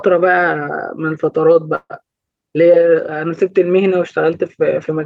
فترة بقى من فترات بقى اللي هي أنا سبت المهنة واشتغلت في في